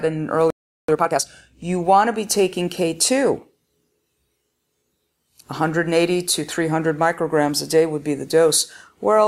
in an earlier podcast. You want to be taking K2. 180 to 300 micrograms a day would be the dose. Where